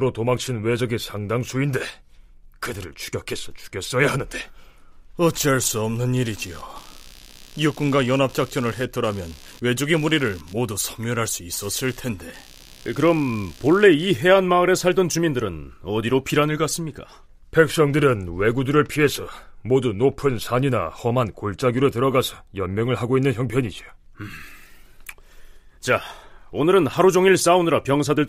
도망친 왜적이 상당수인데 그들을 추격해서 죽였어야 하는데 어찌할 수 없는 일이지요. 육군과 연합작전을 했더라면 왜적의 무리를 모두 섬멸할 수 있었을 텐데. 그럼 본래 이 해안 마을에 살던 주민들은 어디로 피란을 갔습니까? 백성들은 왜구들을 피해서 모두 높은 산이나 험한 골짜기로 들어가서 연맹을 하고 있는 형편이죠. 음. 자, 오늘은 하루 종일 싸우느라 병사들도